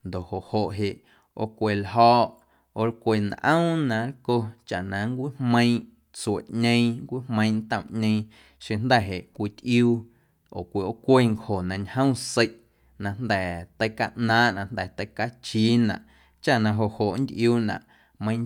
ndoꞌ joꞌ joꞌ ꞌoocwe ljo̱ꞌ ꞌoolcwe nꞌoom na nlco chaꞌ na nncwijmeiiⁿꞌ tsueꞌñeeⁿ, nncwijmeiiⁿꞌ ntomꞌñeeⁿ xeⁿjnda̱ jeꞌ cwitꞌiuu oo cwiꞌoocwe ncjo na ñjom seiꞌ na jnda̱ teicaꞌnaaⁿꞌ, na jnda̱ tacachiinaꞌ chaꞌ na joꞌ joꞌ nntꞌiuunaꞌ